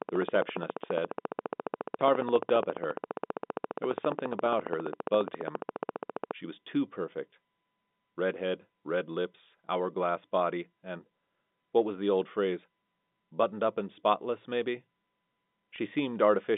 the receptionist said. Tarvin looked up at her. There was something about her that bugged him. She was too perfect. Redhead, red lips, hourglass body, and what was the old phrase? Buttoned up and spotless, maybe? She seemed artificial,